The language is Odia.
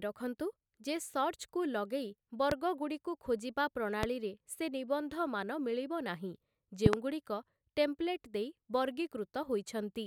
ମନେରଖନ୍ତୁ, ଯେ 'ସର୍ଚ'କୁ ଲଗେଇ ବର୍ଗଗୁଡ଼ିକୁ ଖୋଜିବା ପ୍ରଣାଳୀରେ ସେ ନିବନ୍ଧମାନ ମିଳିବ ନାହିଁ, ଯେଉଁଗୁଡ଼ିକ ଟେମ୍ପ୍ଳେଟ୍ ଦେଇ ବର୍ଗୀକୃତ ହୋଇଛନ୍ତି ।